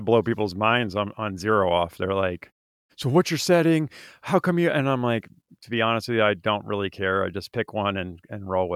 blow people's minds on on zero off. They're like, "So what's your setting? How come you?" And I'm like, to be honest with you, I don't really care. I just pick one and and roll